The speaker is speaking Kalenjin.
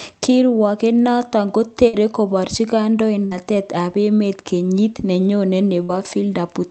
Kirwoget noton kotere koborchige kandoinatet tab emet kenyit nenyone neboto Vladimir